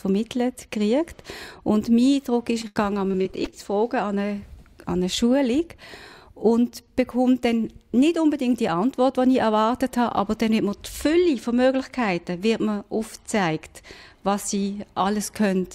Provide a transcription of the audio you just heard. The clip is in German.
vermittelt, kriegt. Und mein Eindruck ist, ich gehe mit x Fragen an eine, an eine Schulung und bekommt dann nicht unbedingt die Antwort, die ich erwartet habe, aber dann wird man die Fülle von Möglichkeiten wird mir aufgezeigt, was sie alles könnt